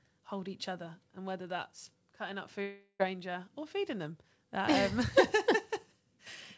hold each other, and whether that's cutting up food stranger or feeding them, that um,